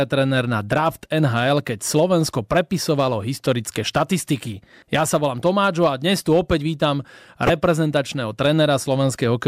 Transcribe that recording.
repretrener na draft NHL, keď Slovensko prepisovalo historické štatistiky? Ja sa volám Tomáčo a dnes tu opäť vítam reprezentačného trenera slovenskej